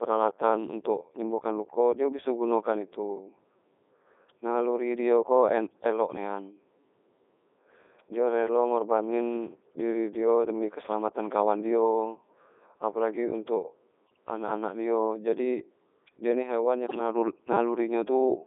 peralatan untuk nyembuhkan luko dio biso gunokan itu, naluri dio ko elok nian, dio relo ngorbanin diri dio demi keselamatan kawan dio, apolagi untuk anak-anak dio, jadi dio ni hewan yang nalu-naluri nyo tu